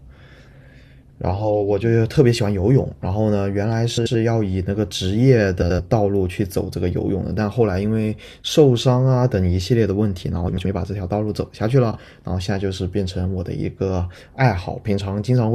然后我就特别喜欢游泳，然后呢，原来是要以那个职业的道路去走这个游泳的，但后来因为受伤啊等一系列的问题，然后就没把这条道路走下去了。然后现在就是变成我的一个爱好，平常经常